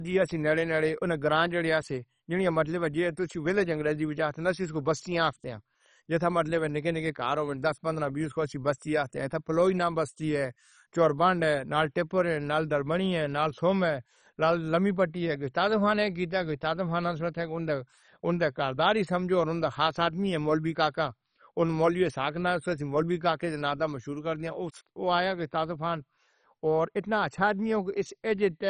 سے نزدیکی گاؤں جو بھی ہے، مطلب اگر آپ انگریزی میں چاہیں تو اس کے پاس جتنے بھی گھر ہوں گے، دس پندرہ، بیس کو بستیاں کہتے ہیں۔ جیسے چھوٹے چھوٹے گھروں میں دس پندرہ بیس کو بستی کہتے ہیں۔ ایک تو پھلّوئی ناں دی بستی اے، چورباند اے، اس دے بِاہوے ٹِپّر اے، اس دے بِاہوے دربݨی اے، اس دے بِاہوے سوم اے، اس دے بِاہوے لمبی پٹی اے۔ کشتہ طوفان نے سُݨا سی اُن دا کارکن ای ہو یا اُن دا خاص آدمی۔ مولوی کاکا، اُن مولویاں نال مولوی کاکے دے ناں توں مشہور سن۔ اوہ آئے سن کشتہ طوفان تے اِتنا چنگا آدمی سی کہ ایسے